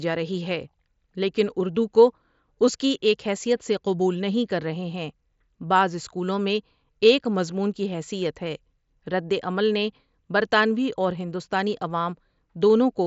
جا رہی ہے لیکن اردو کو اس کی ایک حیثیت سے قبول نہیں کر رہے ہیں بعص اسکولوں میں ایک مضمون کی حیثیت ہے ردعمل نے برطانوی اور ہندوستانی عوام دونوں